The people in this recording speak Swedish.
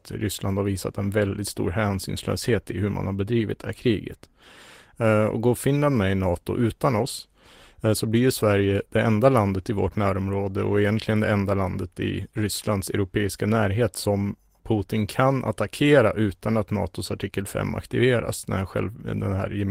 Ryssland har visat en väldigt stor hänsynslöshet i hur man har bedrivit det här kriget. Eh, och går Finland med i NATO utan oss Eh, så blir ju Sverige det enda landet i vårt närområde och egentligen det enda landet i Rysslands europeiska närhet som Putin kan attackera utan att NATOs artikel 5 aktiveras, när själv, den här